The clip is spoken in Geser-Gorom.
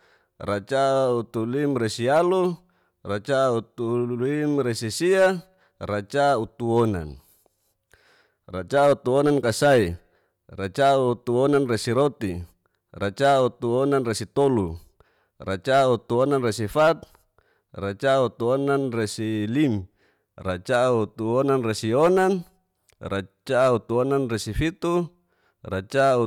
racaulutimrasialu, racautulimsarikasia. racautuonan, racautuonanrasikasai, racautuonanrasiroti, racautuonanrasitolu. racautuonanrasifat, racautuonanrasilim racautuonanrasionan, racautuonanrasifitu,